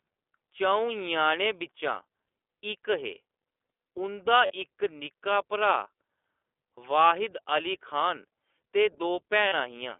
च'ऊं ञ्याणें बिच्चा इक हे, उं'दा इक निक्का भ्राऽ वाहिद अली खान ते दो भैनां हियां।